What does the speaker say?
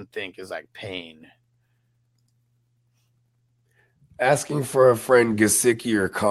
think is like pain. Asking for a friend Gesicki or